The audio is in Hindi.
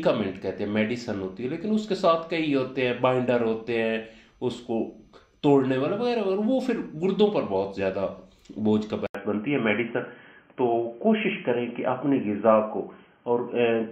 मेडिकामेंट कहते हैं मेडिसन होती है लेकिन उसके साथ कई होते हैं बाइंडर होते हैं उसको तोड़ने वाले वगैरह वगैरह वो फिर गुर्दों पर बहुत ज़्यादा बोझ का बहस बनती है मेडिसन तो कोशिश करें कि अपनी गज़ा को और